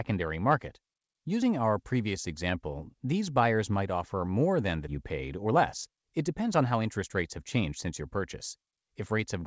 secondary market. Using our previous example, these buyers might offer more than the you paid or less. It depends on how interest rates have changed since your purchase. If rates have